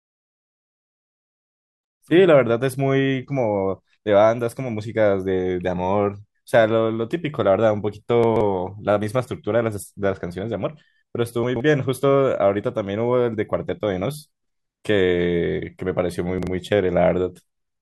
Sí, la verdad es muy como de bandas, como músicas de, de amor. O sea, lo, lo típico, la verdad, un poquito la misma estructura de las, de las canciones de amor. Pero estuvo muy bien. Justo ahorita también hubo el de Cuarteto de Nos, que, que me pareció muy, muy chévere, la verdad.